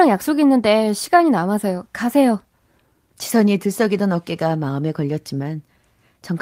약속 있는데 시간이 남아서요. 가세요. 지선이의 들썩이던 어깨가 마음에 걸렸지만 전